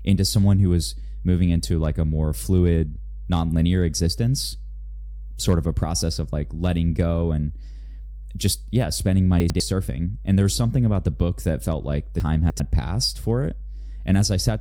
into someone who was moving into like a more fluid, nonlinear existence, sort of a process of like letting go and just, yeah, spending my day surfing. And there's something about the book that felt like the time had passed for it. And as I sat